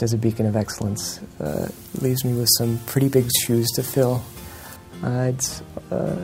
as a beacon of excellence uh, leaves me with some pretty big shoes to fill. Uh, it's uh,